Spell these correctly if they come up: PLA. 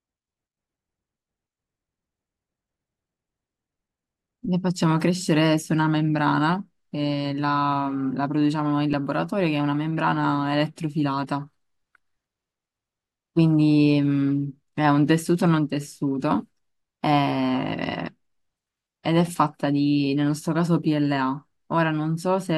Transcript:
Le facciamo crescere su una membrana e la, la produciamo noi in laboratorio, che è una membrana elettrofilata. Quindi mm, è un tessuto non tessuto. eh, ed è fatta di, nel nostro caso, PLA. Ora non so se